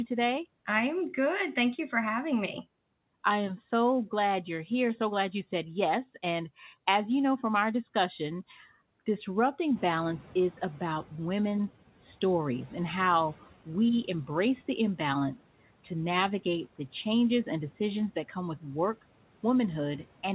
today? I am good. Thank you for having me. I am so glad you're here. So glad you said yes. And as you know from our discussion, Disrupting Balance is about women's stories and how we embrace the imbalance to navigate the changes and decisions that come with work, womanhood, and